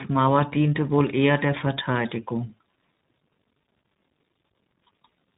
diente wohl eher der Verteidigung.